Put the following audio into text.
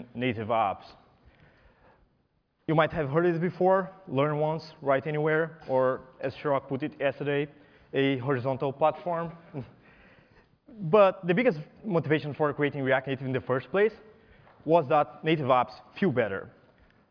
native apps. You might have heard it before, learn once, write anywhere, or as Schrock put it yesterday, a horizontal platform. but the biggest motivation for creating React Native in the first place was that native apps feel better.